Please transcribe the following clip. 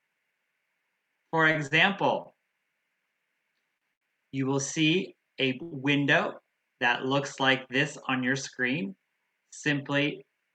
For example, you will see a window that looks like this on your screen. Simply